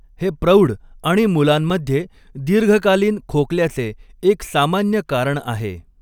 हे प्रौढ आणि मुलांमध्ये दीर्घकालीन खोकल्याचे एक सामान्य कारण आहे.